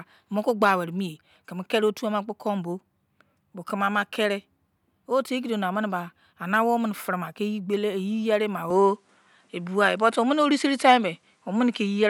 mukikpa weri mi eye kimi keri otuamo okono kemi ama kiri oteikido ni amine ba ane-awo obo furumuaki yi gbolo weni ma o! Ebiwaye but ow oruseri time bei omonike yi yeri